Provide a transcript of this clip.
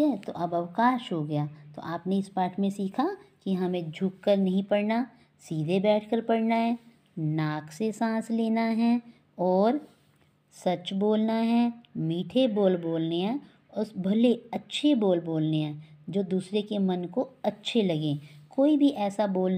है तो अब अवकाश हो गया तो आपने इस पाठ में सीखा कि हमें झुक कर नहीं पढ़ना सीधे बैठ कर पढ़ना है नाक से सांस लेना है और सच बोलना है मीठे बोल बोलने हैं और भले अच्छे बोल बोलने हैं जो दूसरे के मन को अच्छे लगें कोई भी ऐसा बोल